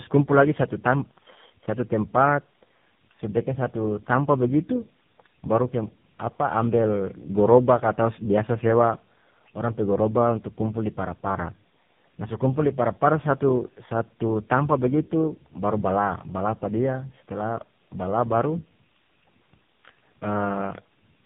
kumpul lagi satu satu tempat so dekat satu tampa begitu baru itu yang apa ambel goroba biasa sewa orang pe goroba untuk kumpul di para para nah so kumpul di para para satu-satu tampa begitu baru bala-bala pa dia setelah bala baru.